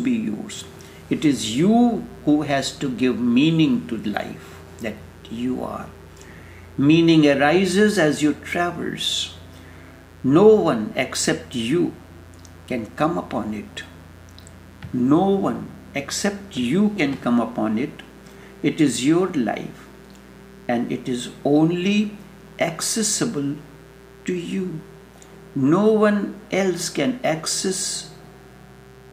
be yours. It is you who has to give meaning to life. That you are. Meaning arises as you traverse. No one except you can come upon it. No one except you can come upon it. It is your life and it is only accessible to you. No one else can access